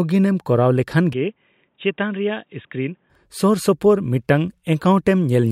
ᱞᱚᱜᱽ ᱤᱱ ᱮᱢ ᱠᱚᱨᱟᱣ ᱞᱮᱠᱷᱟᱱ ᱜᱮ, ᱪᱮᱛᱟᱱ ᱨᱮᱭᱟᱜ ᱥᱠᱨᱤᱱ ᱥᱳᱨ ᱥᱳᱯᱳᱨ ᱢᱤᱫᱴᱟᱝ ᱮᱠᱟᱣᱩᱱᱴ ᱮᱢ ᱧᱮᱞ